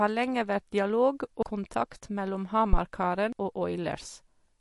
har lenge vært dialog kontakt mellom Hamar-karen og Oilers.